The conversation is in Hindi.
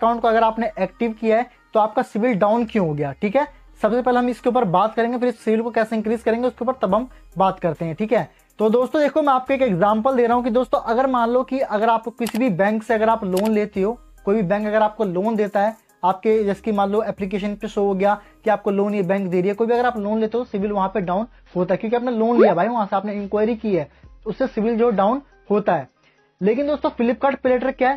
अकाउंट को अगर आपने एक्टिव किया है तो आपका सिविल डाउन क्यों हो गया ठीक है सबसे पहले हम इसके ऊपर बात करेंगे फिर इस सील को कैसे इंक्रीज करेंगे उसके ऊपर तब हम बात करते हैं ठीक है तो दोस्तों देखो मैं आपको एक एग्जाम्पल दे रहा हूँ कि दोस्तों अगर मान लो कि अगर आपको किसी भी बैंक से अगर आप लोन लेते हो कोई भी बैंक अगर आपको लोन देता है आपके जैसे कि मान लो एप्लीकेशन पे शो हो गया कि आपको लोन ये बैंक दे रही है कोई भी अगर आप लोन लेते हो सिविल वहाँ पे डाउन होता है क्योंकि आपने लोन लिया भाई वहाँ से आपने इंक्वायरी की है उससे सिविल जो डाउन होता है लेकिन दोस्तों फ्लिपकार्ट प्लेटर क्या है